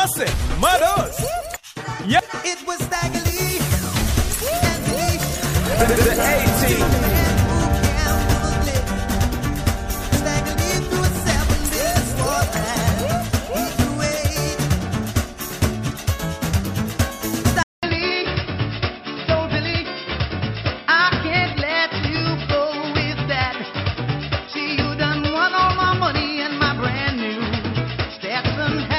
bust mothers. Yeah. It was that the, the, A team.